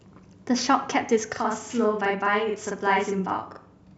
the shop kept its costs low by buying its supplies in bulk